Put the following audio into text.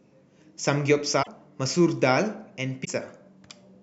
Samgyeopsal Masoor Dal and Pizza